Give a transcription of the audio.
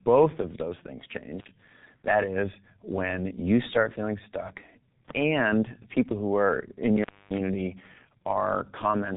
both of those things change, that is when you start feeling stuck and people who are in community are commenting